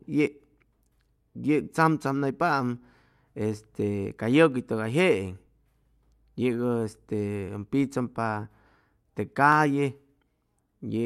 yeg yeg tzamtzamnaypaam este ca yʉqui tʉgay jeeŋ yeg este ʉm pichʉmpa te calle yeg